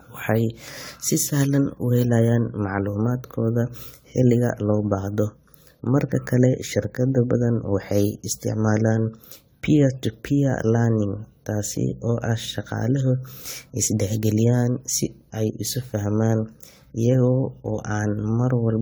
waxay si sahlan u helayaan macluumaadkooda xilliga loo baahdo. Marka kale, shirkado badan waxay isticmaalaan peer-to-peer learning, taasoo ah in shaqaalaha ay is dhexgaliyaan si ay isu fahmaan, iyaga oo aan mar walba